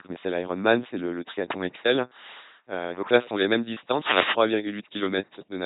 mais c'est l'Ironman, c'est le, triathlon Excel. Euh, donc là, ce sont les mêmes distances. On a 3,8 km de